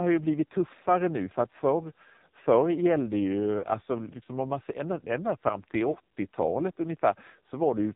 har det blivit tuffare nu för att förr Förr gällde ju, alltså liksom om man ser, ända, ända fram till 80-talet ungefär, så var det ju i